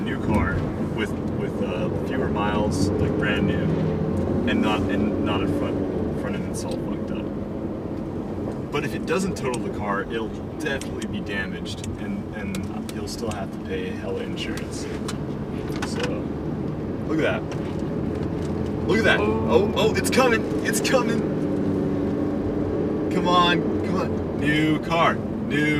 new car with with uh, fewer miles, like brand new, and not and not in front front end salt fucked up. But if it doesn't total the car, it'll definitely be damaged, and and you'll still have to pay hella insurance. So look at that. Look at that. Oh, oh, it's coming. It's coming. Come on, come on. New car. New